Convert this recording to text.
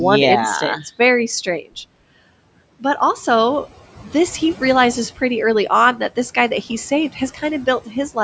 one yeah. instance very strange but also this he realizes pretty early on that this guy that he saved has kind of built his